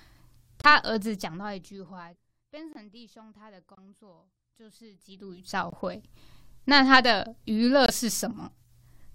他儿子讲到一句话。边城弟兄他的工作就是基督与教会，那他的娱乐是什么？